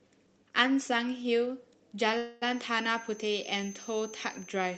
Ann Siang Hill Jalan Tanah Puteh and Toh Tuck Drive